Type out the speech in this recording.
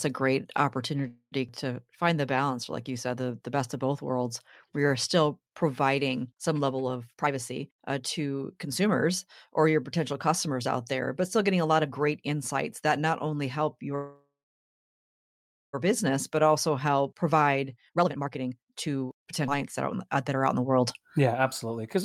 a great opportunity to find the balance, like you said, the, the best of both worlds. We are still providing some level of privacy uh, to consumers or your potential customers out there, but still getting a lot of great insights that not only help your business, but also help provide relevant marketing to potential clients that are, that are out in the world. Yeah, absolutely. Because,